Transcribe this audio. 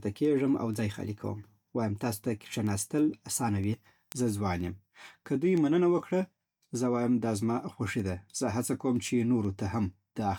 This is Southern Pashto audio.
کېږم او ځای خالي کوم. وایم: تاسو ته کښېناستل اسانه وي، زه ځوان یم. که دوی مننه وکړي، زه وایم: دا زما خوښي ده. زه هڅه کوم چې نورو ته هم دا